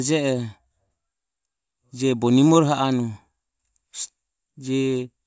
vaeje oho je bogo nimoroho anue je